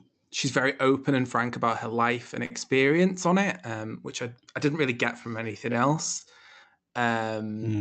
she's very open and frank about her life and experience on it, um, which I, I didn't really get from anything else. Um, mm.